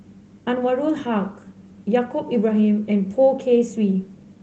Anwarul Haque Yaacob Ibrahim and Poh Kay Swee